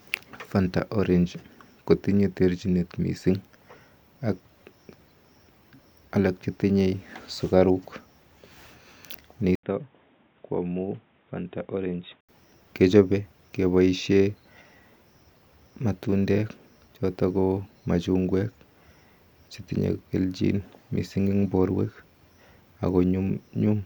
Fanta orange kotinye terchinet mising ak alak chetinye sukaruk, nitok ko amu Fanta orange kechope keboishe matundek choto ko machungwek chetinye kelchin mising eng borwek akonyumnyum